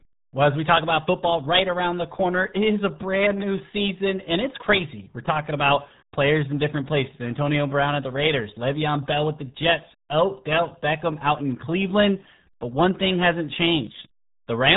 Well, as we talk about football right around the corner, it is a brand new season and it's crazy. We're talking about players in different places. Antonio Brown at the Raiders, Le'Veon Bell with the Jets, Odell Beckham out in Cleveland. But one thing hasn't changed. The Rams